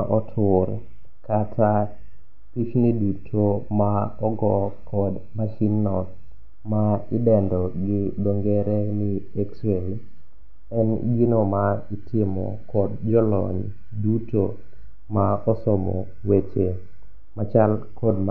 otuore kata pichni duto ma ogo kod masinno ma idendo gi dhongere ni x-ray, en gino ma itimo kod jolony duto ma osomo weche machal kod